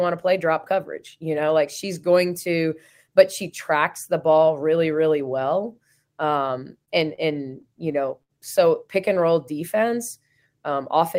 want to play drop coverage you know like she's going to but she tracks the ball really really well um, and and you know, so pick and roll defense. Um,